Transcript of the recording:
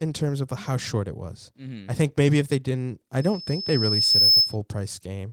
in terms of how short it was. Mm-hmm. I think maybe if they didn't I don't think they released it as a full price game.